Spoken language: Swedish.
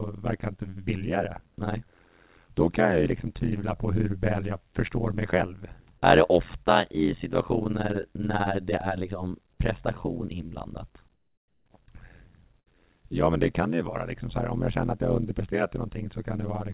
och verkar inte vilja det. Nej. Då kan jag ju liksom tvivla på hur väl jag förstår mig själv. Är det ofta i situationer när det är liksom prestation inblandat? Ja men det kan det ju vara liksom så här, om jag känner att jag underpresterat i någonting så kan det vara